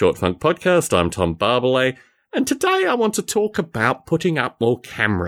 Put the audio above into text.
Short Funk Podcast. I'm Tom Barbalay, and today I want to talk about putting up more cameras.